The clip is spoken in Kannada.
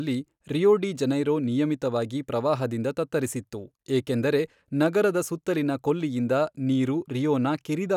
ರಿಯೋ ಡಿ ಜನೈರೊ ನಿಯಮಿತವಾಗಿ ಪ್ರವಾಹದಿಂದ ತತ್ತರಿಸಿತ್ತು, ಏಕೆಂದರೆ ನಗರದ ಸುತ್ತಲಿನ ಕೊಲ್ಲಿಯಿಂದ ನೀರು ರಿಯೋನ ಕಿರಿದಾದ